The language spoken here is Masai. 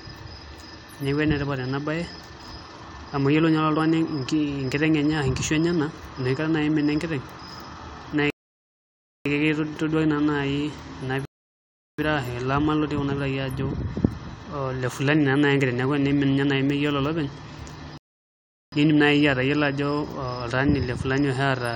neeku enetipat ena baye amu eyiolou naa oltung'ani enkiteng' ashu nkishu enyenak enoshi kata naai imina enkiteng' naa kakintaduaki naa naai ena pira arashu ele ama otii kuna pirai ajo ole fulani naa naai enkiteng',neeku eniimin ninye naai meyiolo olopeny niidim naai iyie atayiolo ajo oltaani le fulani oshi oota